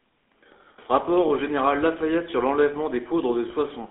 =Rapport au Général La Fayette sur l'enlèvement des poudres de Soissons.=